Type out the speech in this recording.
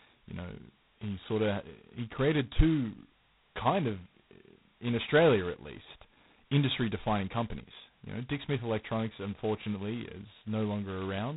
You know, he sort of he created two kind of in Australia at least, industry defining companies. You know, Dick Smith Electronics, unfortunately, is no longer around,